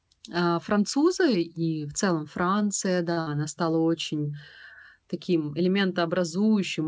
А, французы и в целом Франция, да, она стала очень таким элементообразующим,